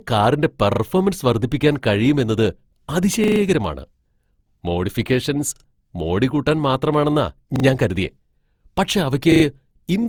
കാറിന്റെ പെർഫോമൻസ് വർധിപ്പിക്കാൻ കഴിയും എന്നത് അതിശയകരമാണ്. മോഡിഫിക്കേഷൻസ് മോടി കൂട്ടാൻ മാത്രമാണെന്നാ ഞാൻ കരുതിയെ , പക്ഷേ അവയ്ക്ക്